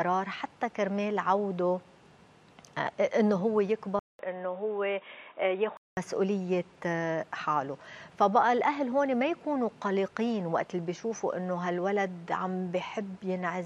قرار حتى كرمال عوده آه، انه هو يكبر انه هو آه، ياخذ مسؤوليه آه، حاله فبقى الاهل هون ما يكونوا قلقين وقت اللي بيشوفوا انه هالولد عم بحب ينعزل